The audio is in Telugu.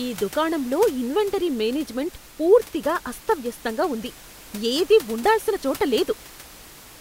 ఈ దుకాణంలో ఇన్వెంటరీ మేనేజ్మెంట్ పూర్తిగా అస్తవ్యస్తంగా ఉంది. ఏదీ ఉండాల్సిన చోట లేదు.